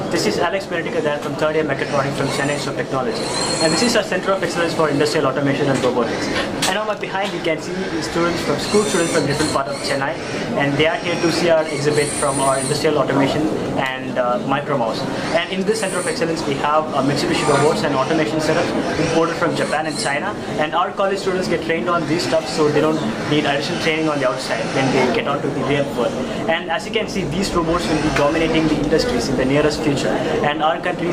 this is Alex Benedicadar from 3rd year mechatronics from Chennai Institute of Technology and this is our Center of Excellence for Industrial Automation and Robotics. And my behind you can see students from school students from different parts of Chennai and they are here to see our exhibit from our industrial automation and uh, Micromouse. And in this Center of Excellence we have uh, Mitsubishi robots and automation setups imported from Japan and China and our college students get trained on these stuff so they don't need additional training on the outside when they get onto the real world. And as you can see these robots will be dominating the industries in the the nearest future. And our country